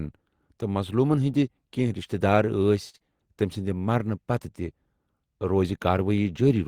، تہٕ مظلوٗمن ہِنٛدِ کیٚنٛہہ رِشتہٕ دار ٲسۍ تمہِ سٕندِ مرنہٕ پتہٕ تہِ روزِ کاروٲیی جٲری